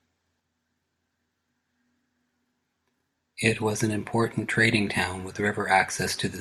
It was an important trading town with river access to the